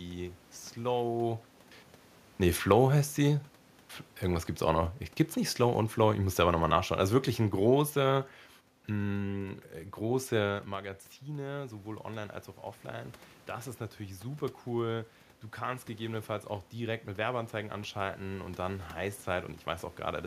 die Slow. Nee, Flow heißt sie. Irgendwas gibt es auch noch. Gibt es nicht Slow und Flow? Ich muss selber nochmal nachschauen. Also wirklich ein großer mh, hm, äh, große Magazine, sowohl online als auch offline. Das ist natürlich super cool. Du kannst gegebenenfalls auch direkt mit Werbeanzeigen anschalten und dann heißt es halt, Und ich weiß auch gerade,